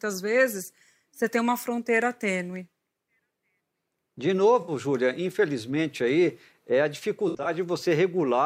vezes, você tem uma fronteira tênue. De novo, Júlia, infelizmente aí é a dificuldade de você regular